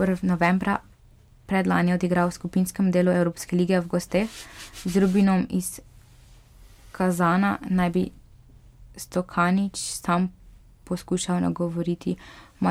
novembra predlani odigral v skupinskem delu evropske lige v gosteh z Rubinom iz Kazana, naj bi Stokanić sam poskušal nagovoriti